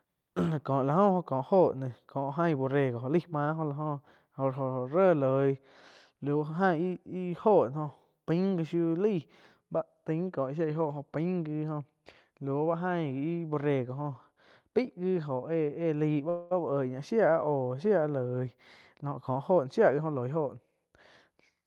ain có la oh jó nó có ain borrego jo lai máh oh la jo óh jo-jo ré loi ain íh-íh óho no jó pain gí shiuh báh tain có íh shieh jó pain gi oh lau bá ain íh borrego óh pai gi oh éh-éh laih bá úh oig ñá shia oh shía loíh kó jó shía loi jóh